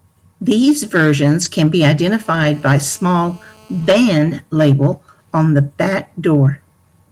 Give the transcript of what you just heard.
These versions can be identified by small "Van" label on the back door.